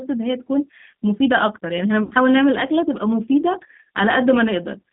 ان هي تكون مفيده اكتر يعني احنا بنحاول نعمل اكله تبقى مفيده على قد ما نقدر